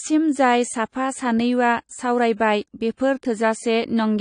दासिम जाय साफा सानैवा सावरायबाय बेफोर थोजासे नॉन्ग्या.